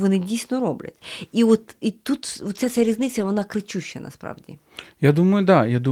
вони дійсно роблять. І от і тут ця ця різниця вона кричуща насправді. Я думаю, так. Да. Я